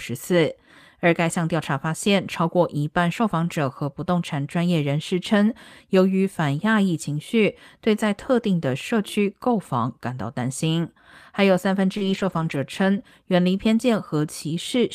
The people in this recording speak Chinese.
十四。而该项调查发现，超过一半受访者和不动产专业人士称，由于反亚裔情绪，对在特定的社区购房感到担心。还有三分之一受访者称，远离偏见和歧视